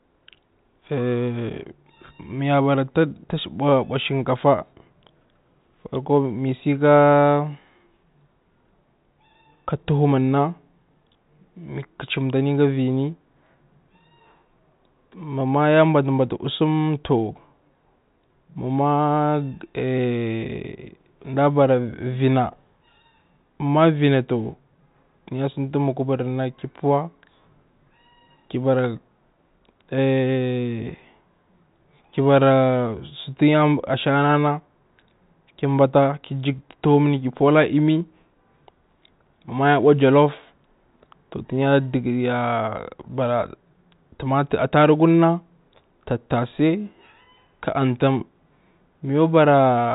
a miya bara ta ɓwa shankafa, misi ka tuhum na mi ƙachamtani ka vini, ma ma ya nbatta usum to ma ma a, da bara vina ma ma vina to ya santa mukubar naki puwa, ki bara a'a tan ya bara ashana na ki jakta tukumni ki pula imi, ma ma ya ɓwa jelof tan ya bara ataruguna, tattasa ka antam ma yakwa bara